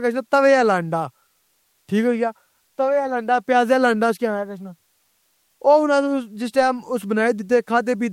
گشنا تَوے الا انڈا، ٹھیک ہوئی گیا، توے الا انڈہ پیازاں الا انڈا اس کی آیا گشنا او انا جس ٹائم اس بنائے دتے کھادے پیتے